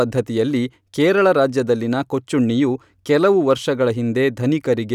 ಪದ್ಧತಿಯಲ್ಲಿ ಕೇರಳ ರಾಜ್ಯದಲ್ಲಿನ ಕೊಚ್ಚುಣ್ಣಿಯು ಕೆಲವು ವರ್ಷಗಳ ಹಿಂದೆ ಧನಿಕರಿಗೆ